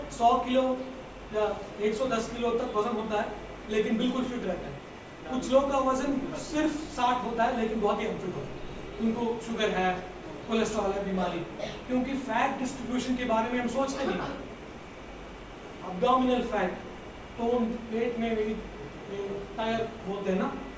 100 kilo या 110 kilo तक वजन होता है लेकिन बिल्कुल फिट रहता है कुछ लोग का वजन सिर्फ 60 होता है लेकिन बहुत ही अनफिट होता है उनको शुगर है कोलेस्ट्रॉल है बीमारी क्योंकि फैट डिस्ट्रीब्यूशन के बारे में हम सोचते नहीं अब्डोमिनल फैट उन पेट में मेरी टायर होते हैं ना